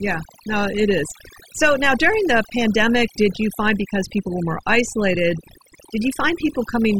Yeah, no, it is. So now during the pandemic, did you find because people were more isolated, did you find people coming